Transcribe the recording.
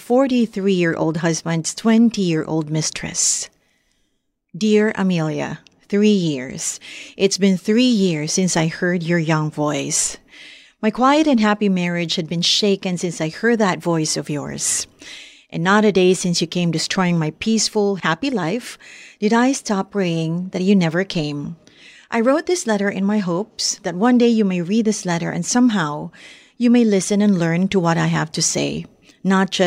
43 year old husband's 20 year old mistress. Dear Amelia, three years. It's been three years since I heard your young voice. My quiet and happy marriage had been shaken since I heard that voice of yours. And not a day since you came destroying my peaceful, happy life did I stop praying that you never came. I wrote this letter in my hopes that one day you may read this letter and somehow you may listen and learn to what I have to say, not